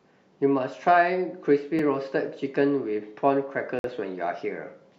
YOU must Try Crispy Roasted Chicken with Prawn Crackers when YOU Are here